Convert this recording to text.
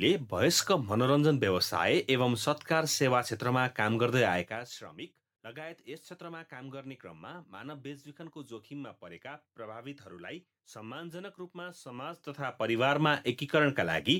वयस्क मनोरञ्जन व्यवसाय एवं सत्कार सेवा क्षेत्रमा काम गर्दै आएका श्रमिक लगायत यस क्षेत्रमा काम गर्ने क्रममा मानव बेचबिखनको जोखिममा परेका प्रभावितहरूलाई सम्मानजनक रूपमा समाज तथा परिवारमा एकीकरणका लागि